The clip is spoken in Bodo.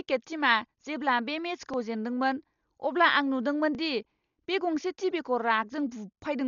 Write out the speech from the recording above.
क्रिकेट टीमआ जेब्ला बे मेचखौ जेन्दोंमोन, अब्ला आं नुदोंमोन दि बे गंसे टिभिखौ रागजों बुफायदोंमोन!